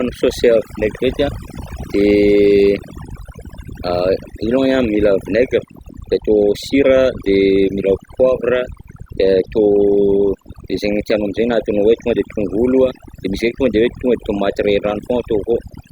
hagnano sauce vinaigrette an, de a izy longany an mila vinaigre, de atao sira, de mila poivre an, de atao de zegny tianao amizay na ataonao hoe tonga de tongolo an, de misy hoe tonga de hoe tonga de tômate iray rano foagna atao akao,